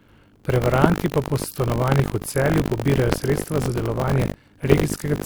Prevaranti pa po stanovanjih v Celju pobirajo sredstva za delovanje Regijskega